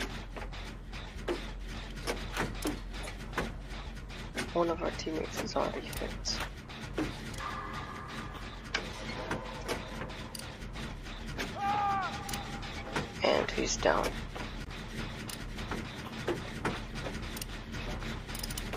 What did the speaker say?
one of our teammates is already hit. And he's down.